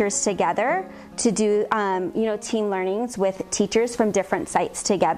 together to do, um, you know, team learnings with teachers from different sites together